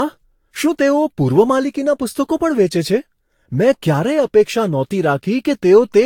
શું તેઓ પૂર્વ માલિકીના પુસ્તકો પણ વેચે છે? મેં ક્યારેય અપેક્ષા નહોતી રાખી કે તેઓ તે